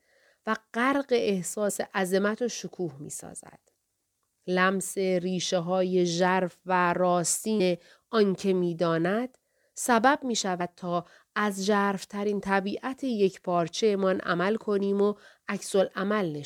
و غرق احساس عظمت و شکوه می سازد. لمس ریشه های ژرف و راستین آنکه میداند سبب می شود تا از ژرفترین طبیعت یک پارچه من عمل کنیم و عکس عمل